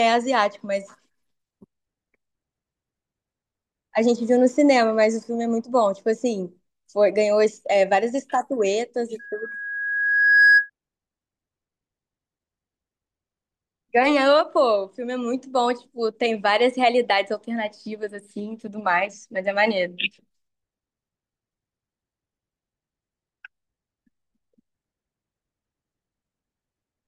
é asiático, mas a gente viu no cinema, mas o filme é muito bom. Tipo assim, foi, ganhou é, várias estatuetas. e tudo. Ganhou, pô. O filme é muito bom. Tipo, tem várias realidades alternativas, assim, e tudo mais. Mas é maneiro.